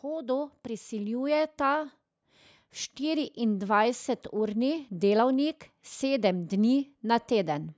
zahodu prisiljujeta v štiriindvajseturni delavnik, sedem dni na teden.